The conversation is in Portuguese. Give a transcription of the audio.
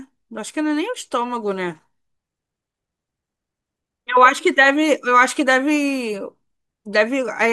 Eu acho que não é nem o estômago, né? Eu acho que deve, eu acho que deve. Deve, é,